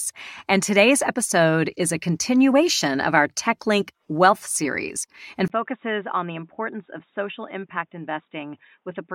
and today's episode is a continuation of our TechLink Wealth series and focuses on the importance of social impact investing with a